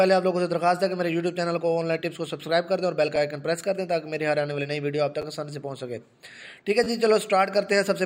पहले आप लोगों से दरखास्त है कि मेरे यूट्यूब चैनल को ऑनलाइन टिप्स को सब्सक्राइब कर दें और बेल का आइकन प्रेस कर दें ताकि मेरी हर आने वाली नई वीडियो आप तक आसान से पहुँच सके ठीक है जी चलो स्टार्ट करते हैं सबसे